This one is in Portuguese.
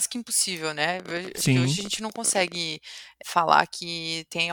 que impossível, né? Hoje a gente não consegue falar que tem